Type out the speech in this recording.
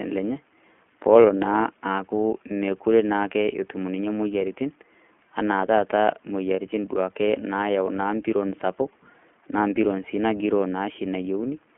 lenye pelo naa aaku mekure etum ninye moyiaritin anaa taata moyiaritin nayau duake mpiron sapuk oshi nagiroo nas nayienu